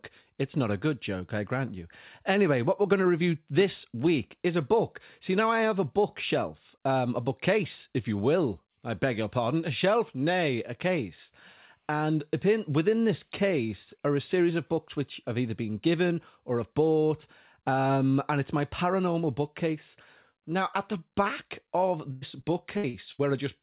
It's not a good joke, I grant you. Anyway, what we're going to review this week is a book. See, now I have a bookshelf, um, a bookcase, if you will. I beg your pardon. A shelf? Nay, a case. And within this case are a series of books which have either been given or have bought. Um, and it's my paranormal bookcase. Now, at the back of this bookcase where I just